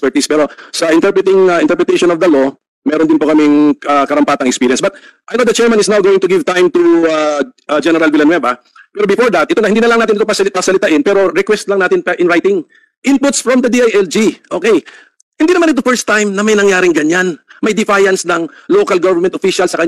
expertise. Pero sa interpreting uh, interpretation of the law, meron din po kaming uh, karampatang experience. But I know the chairman is now going to give time to uh, uh, General Villanueva. Pero before that, ito na, hindi na lang natin ito pasalitain, pero request lang natin in writing. Inputs from the DILG. Okay. Hindi naman ito first time na may nangyaring ganyan. May defiance ng local government official sa